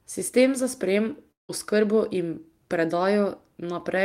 Sistem za sprejem, oskrbo in predajo naprej